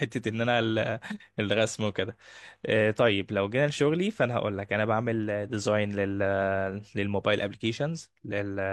حتة إن أنا ال- الرسم وكده آه، طيب لو جينا لشغلي فأنا هقول لك أنا بعمل ديزاين لل للموبايل أبلكيشنز لل